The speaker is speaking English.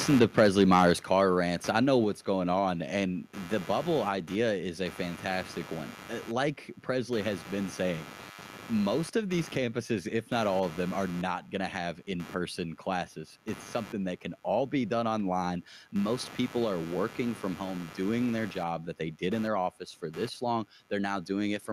listened to Presley Myers car rants. I know what's going on, and the bubble idea is a fantastic one. Uh, like Presley has been saying, most of these campuses, if not all of them, are not going to have in person classes. It's something that can all be done online. Most people are working from home, doing their job that they did in their office for this long. They're now doing it from